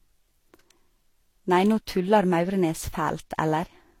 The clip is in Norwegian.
Nei no tullar Maurnes fælt , eller?